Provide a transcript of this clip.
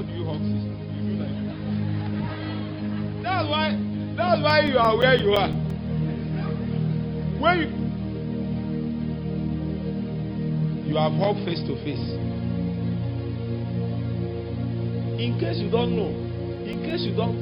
do you hug sisters? You do like that. That's why, that's why you are where you are. When you, you have walked face to face. In case you don't know, in case you don't